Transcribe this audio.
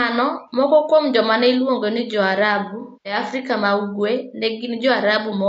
kamano, moko kuom joma ne iluongo ni "Jo-Arabu" Afrika ma Ugwe ne gin Jo-Arabu